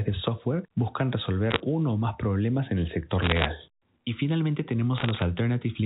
de software buscan resolver uno o más problemas en el sector legal. Y finalmente tenemos a los Alternative